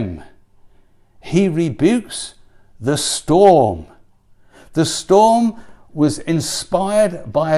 he rebukes the storm. The storm was inspired by a